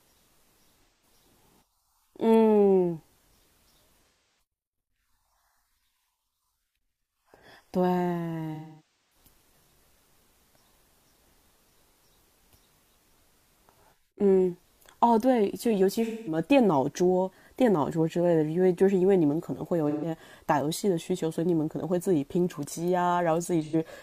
嗯，对，嗯，哦，对，就尤其么电脑桌、电脑桌之类的，因为就是因为你们可能会有些打游戏的需求，所以你们可能会自己拼主机呀，然后自己去